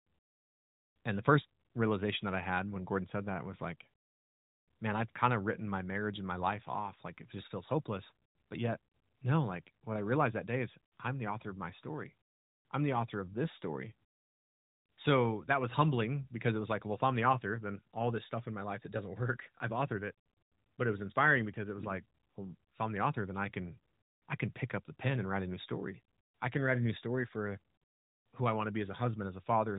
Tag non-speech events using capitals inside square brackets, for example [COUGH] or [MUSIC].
And the first realization that I had when Gordon said that was like, man, I've kind of written my marriage and my life off. Like it just feels hopeless. But yet, no, like what I realized that day is I'm the author of my story. I'm the author of this story. So that was humbling because it was like, well, if I'm the author, then all this stuff in my life that doesn't [LAUGHS] work, I've authored it. But it was inspiring because it was mm. like, well, if I'm the author, then I can I can pick up the pen and write a new story. I can write a new story for who I want to be as a husband, as a father, as